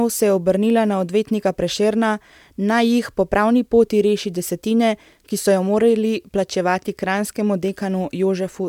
se je obrnila na odvetnika Prešerna naj jih po pravni poti reši desetine, ki so jo morali plačevati kranjskemu dekanu Jožefu